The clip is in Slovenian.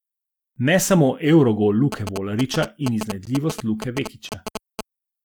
Ne samo evrogol Luke Volariča in iznajdljivost Luke Vekića.